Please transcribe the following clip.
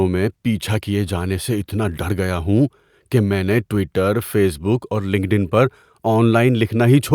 میں پیچھا کیے جانے سے اتنا ڈر گیا ہوں کہ میں نے ٹویٹر، فیس بک اور لنکڈ ان پر آن لائن لکھنا ہی